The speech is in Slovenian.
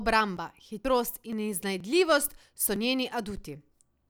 Obramba, hitrost in iznajdljivost so njeni aduti.